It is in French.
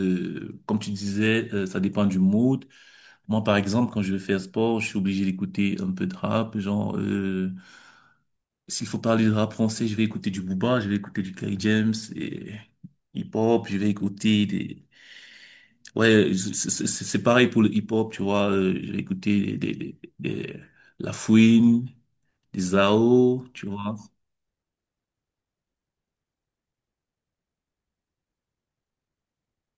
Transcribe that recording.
euh, comme tu disais, euh, ça dépend du mood. Moi, par exemple, quand je vais faire sport, je suis obligé d'écouter un peu de rap. Genre, euh, s'il faut parler de rap français, je vais écouter du Booba, je vais écouter du Kerry James et hip-hop, je vais écouter des, Ouais, c'est c'est- c'est pareil pour le hip-hop, tu vois. euh, J'ai écouté des, des, des, des- La Fouine, des Zao, tu vois.